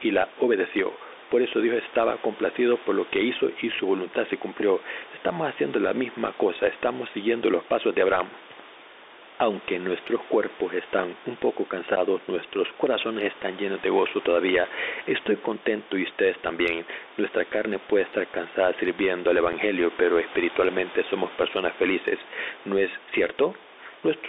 y la obedeció. Por eso Dios estaba complacido por lo que hizo y su voluntad se cumplió. Estamos haciendo la misma cosa, estamos siguiendo los pasos de Abraham aunque nuestros cuerpos están un poco cansados, nuestros corazones están llenos de gozo todavía. Estoy contento y ustedes también. Nuestra carne puede estar cansada sirviendo al Evangelio, pero espiritualmente somos personas felices. ¿No es cierto? Nuestros